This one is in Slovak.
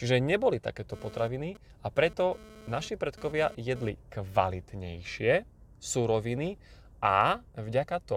Čiže neboli takéto potraviny a preto naši predkovia jedli kvalitnejšie suroviny a vďaka